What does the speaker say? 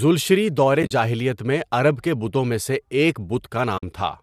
ذو الشـری دور جاہلیت میں عرب کے بتوں میں سے ایک بت کا نام تھا.